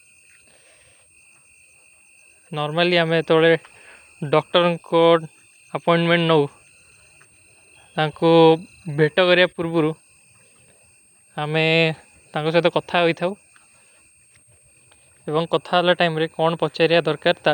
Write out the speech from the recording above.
doctor appointment ନଵାପାଈ phone କରୂଚନ ଥେ, ଆପକା କୌନ କୋହିଏ ତା ଭୀସର